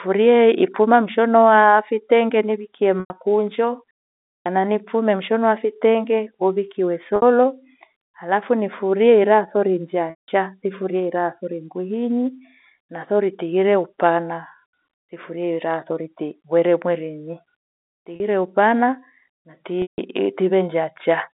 nifurie ifuma mshono wa vitenge nevikia makunjo kana nifume mshono wa vitenge huvikiwe solo. Halfu nifurie eraha sori njacha nifurie tha sori ngwihinyi na sori tigire upana. Nifurie ira sori tiwere mwiri tiwire upana na ti- tive njacha